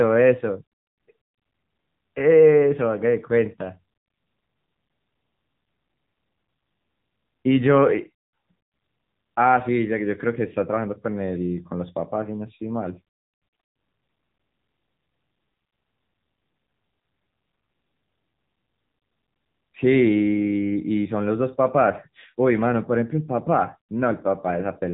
eso, eso, haga de cuenta. Y yo, y- ah, sí, ya que yo creo que está trabajando con el, con los papás y no estoy mal. Sí, y, y son los dos papás. Uy, mano, por ejemplo, el papá. No, el papá, de esa